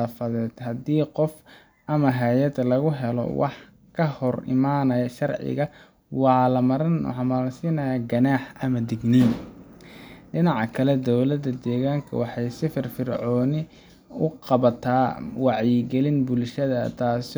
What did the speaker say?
nadaafadeed. Haddii qof ama hay'ad lagu helo wax ka hor imanaya sharciga, waxaa la marsiiyaa ganaax ama digniin. Dhinaca kale, dowladda deegaanka waxay si firfircoon u qabataa wacyigelin bulshada ah, taasoo